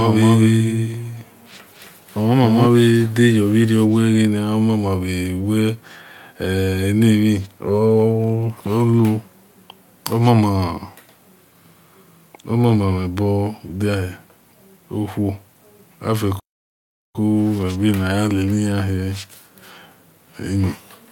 olese nada mie gbe